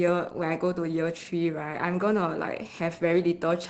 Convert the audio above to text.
year when I go to year three right I'm gonna have like very little